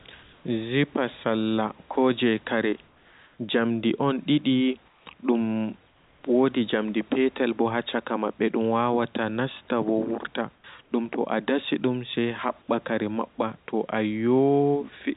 Zippper sarla koje kare jamdi on didi dum wodi jamdi petelɓo ha caka maɓɓe dum wawata nasta ɓo wurta dum toa dasi dum se haɓɓa kare maɓɓa toa yoofi